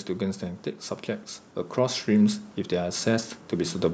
students can take subjects across streams if they are assessed to be suitable